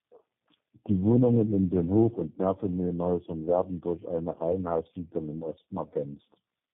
Die Wohnungen in den Hoch- und Mehrfamilienhäusern werden durch eine Reihenhaus-Siedlung im Osten ergänzt.